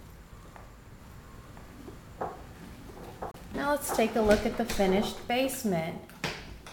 let's take a look at the finished basement.